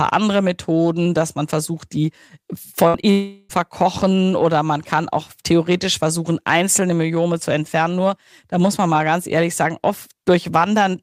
paar andere Methoden, dass man versucht, die von innen verkochen oder man kann auch theoretisch versuchen, einzelne Myome zu entfernen. Nur, da muss man mal ganz ehrlich sagen, oft durchwandern